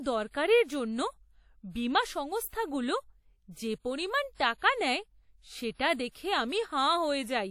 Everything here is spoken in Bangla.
দরকারের জন্য বীমা সংস্থাগুলো যে পরিমাণ টাকা নেয় সেটা দেখে আমি হাঁ হয়ে যাই!